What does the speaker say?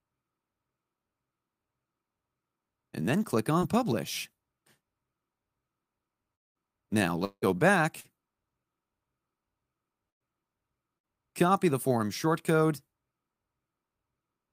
And then click on Publish. Now let's go back, copy the form shortcode,